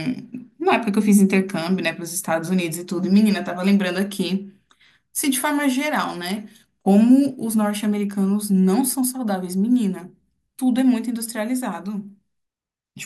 Na época que eu fiz intercâmbio, né, para os Estados Unidos e tudo. E, menina, tava lembrando aqui, se de forma geral, né? Como os norte-americanos não são saudáveis, menina. Tudo é muito industrializado.